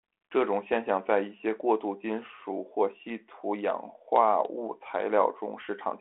这种现象在一些过渡金属或稀土氧化物材料中是常